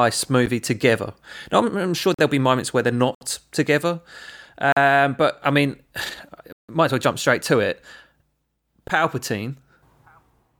movie together. Now, I'm, I'm sure there'll be moments where they're not together, um, but I mean, might as well jump straight to it. Palpatine.